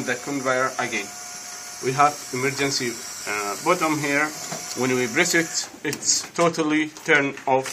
the conveyor again. We have emergency uh, bottom here when we press it, it's totally turn off